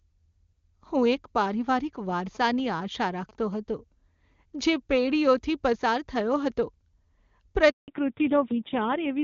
હું એક પારિવારિક વારસાની આશા રાખતો હતો, જે પેઢીઓથી પસાર થયો હતો. પ્રતિકૃતિનો વિચાર એવી